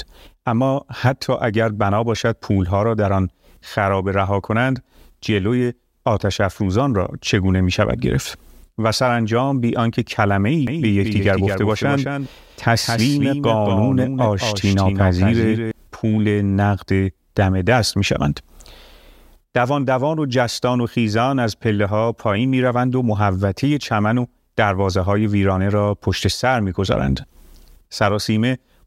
اما حتی اگر بنا باشد پولها را در آن خراب رها کنند جلوی آتش افروزان را چگونه می شود گرفت و سرانجام بی آنکه کلمه ای به یکدیگر گفته باشند تسلیم قانون آشتی ناپذیر پول نقد دم دست می شوند دوان دوان و جستان و خیزان از پله ها پایین می روند و محوطه چمن و دروازه های ویرانه را پشت سر میگذارند سراسیمه